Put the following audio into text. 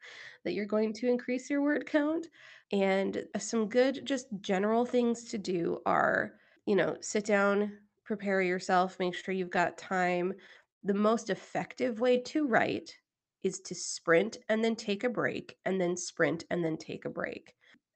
that you're going to increase your word count. And uh, some good, just general things to do are, you know, sit down, prepare yourself, make sure you've got time. The most effective way to write is to sprint and then take a break, and then sprint and then take a break.